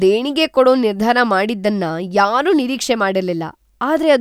ದೇಣಿಗೆ ‌ಕೊಡೋ ನಿರ್ಧಾರ ಮಾಡಿದ್ದನ್ನ ಯಾರೂ ನಿರೀಕ್ಷೆ ಮಾಡಿರ್ಲಿಲ್ಲ, ಆದ್ರೆ